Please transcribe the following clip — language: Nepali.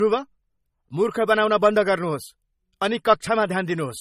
ध्रुव, मूर्ख बनाउन बन्द गर्नुहोस् अनि कक्षामा ध्यान दिनुहोस्!